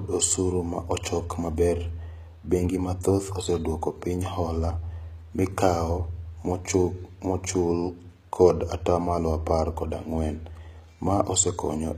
osuru ma ochok maber bengi mathoth oseduoko piny hola mikao mokchul kod atamalo apar kod ang'wen. Ma osekonyo